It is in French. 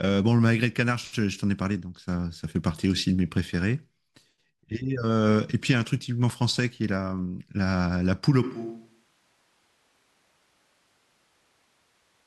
Euh, bon, le magret de canard, je, je t'en ai parlé, donc ça, ça fait partie aussi de mes préférés. Et, euh, et puis, il y a un truc typiquement français qui est la, la, la poule au pot.